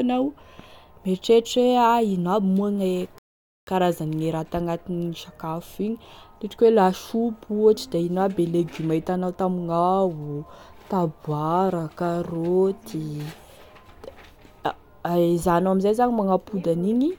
anao, mieritreritra hoe ha ino aby moa gne karazane sakafo tagnatin'igny sakafo igny, la ohatry ka lasopy ohatry da ino aby e legiome hitanao tamiganao, taboara, karaoty, da ezahanao amin'izay zany magnapody an'igny